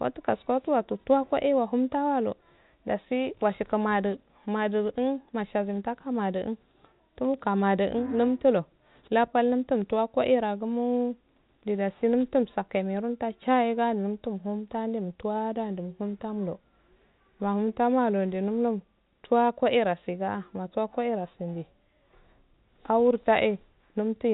wattu kasugwe ga wattu watuttuwa madu modu un madu un madushinge nzumttah madagal un tun ka madun udumtto lo lah pal ndumti ɗalwa kora nghumo du dasi numto masa kameroon ttah shayeh shm mitta luntuwa wutamllo mahum ttawalo mduna hum tuwa kora siga ah matuwa kore gungui auritta eh muttumu